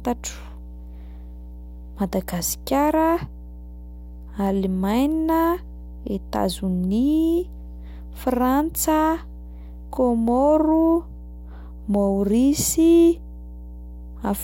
fantatro: Madagasikara, Alemaina, Etazonia, Frantsa, Komaoro, Maorisy,